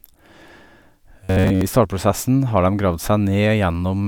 I startprosessen har dem gravd seg ned gjennom